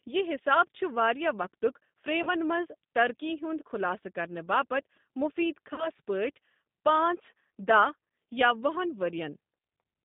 یہِ حساب چھ واریٛاہ وقتُک فریمَن منٛز ترقی ہُنٛد خُلاصہٕ کرنہٕ باپتھ مفید خاص پٲٹھۍ پانٛژ، داہ، یا وُہن ؤریَن ۔